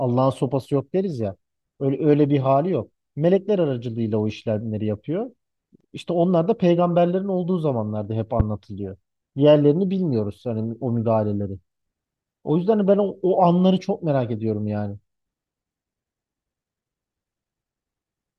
Allah'ın sopası yok deriz ya. Öyle, öyle bir hali yok. Melekler aracılığıyla o işlemleri yapıyor. İşte onlar da peygamberlerin olduğu zamanlarda hep anlatılıyor. Diğerlerini bilmiyoruz hani o müdahaleleri. O yüzden ben o, o anları çok merak ediyorum yani.